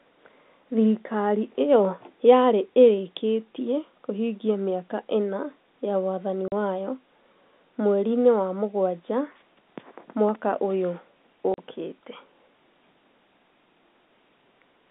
Thirikari ĩyo yarĩ ĩrĩkĩtie kũhingia mĩaka ĩna ya wathani wayo mweri-inĩ wa mũgwanja mwaka ũyũ ũkĩte.